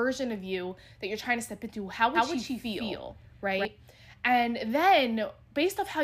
version of you that you're trying to step into how would she feel right and then based off how